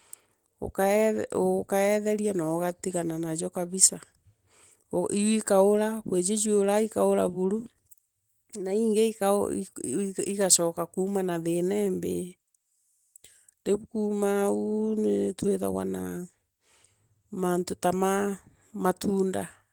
ukaeetheria noogatigana najo kabisa iuu ikaura, kwi cio ciuraga ikaura buru, na iingi igachoka kuma na thiina iimbii riu kumau ni twithagwa na mantu ta ma matunda.